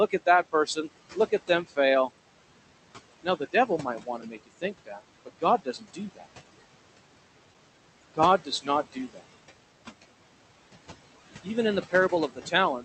look at that person, look at them fail. Now, the devil might want to make you think that, but God doesn't do that. God does not do that. Even in the parable of the talents,